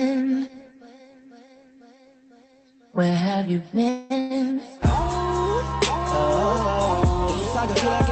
When? Where have you been? Oh, oh,